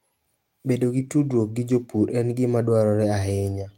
Bedo gi tudruok gi jopur en gima dwarore ahinya.